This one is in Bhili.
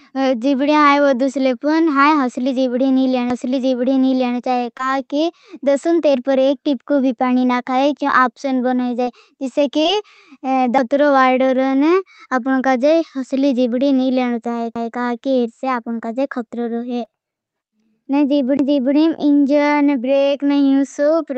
जिवडियां हाई वदुसले पुन हाई। हसली जिवडियां नहीं लेना चाहे कहा की। दसन तेरे पर एक टिपको भी पानी ना खाई चो आपसन बन है। जिसे की खत्रो वाईड रहो। ने अपनों काजे हसली जिवडियां नहीं लेना चाहे। कहा की इसे अपनों काजे खत्रो रहे ने जिवडियां इंजर ने ब्रेक नहीं सूप